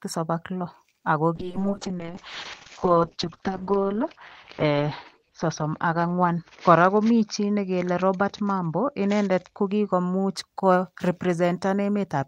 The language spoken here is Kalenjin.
706. Kiimuch inne kochokta goal ee 34. Kora ko mi ne kele Robert Mambo. Inendet ko kigomuch kwo ko represent en emetab